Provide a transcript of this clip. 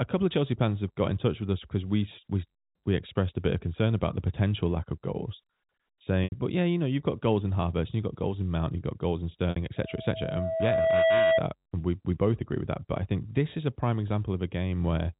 couple of Chelsea fans have got in touch with us because we we we expressed a bit of concern about the potential lack of goals, saying, "But yeah, you know, you've got goals in Havertz, and you've got goals in Mount, you've got goals in Sterling, etc., etc." And yeah, I agree with that, and we we both agree with that. But I think this is a prime example of a game where